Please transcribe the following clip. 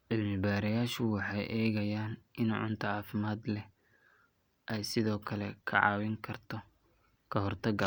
Cilmi-baarayaashu waxay eegayaan in cunto caafimaad leh ay sidoo kale ka caawin karto ka hortagga